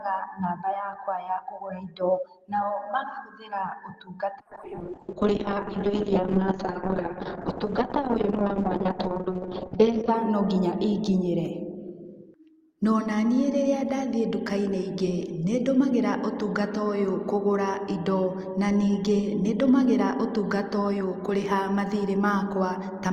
namba yakwa ya kũgũra indo, na o makahũthĩra ũtungata ũyũ kũriha indo irĩa macagũra. Ũtungata ũyũ nĩ wa mwanya tondũ mbeca no nginya inginyĩre. O naniĩ rĩrĩa ndathiĩ ndũka-inĩ ingĩ nĩndũmagĩra ũtungata ũyũ kũgũra indo na ningĩ nĩndũmagĩra ũtungata ũyũ kũrĩha mathirĩ makwa na